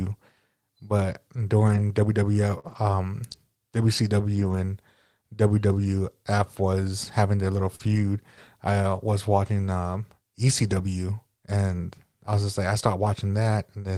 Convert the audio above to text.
but during WWF, um, WCW and WWF was having their little feud. I uh, was watching um, ECW, and I was just like, I started watching that, and then